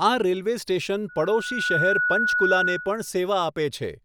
આ railway station પડોશી શહેર પંચકુલાને પણ સેવા આપે છે.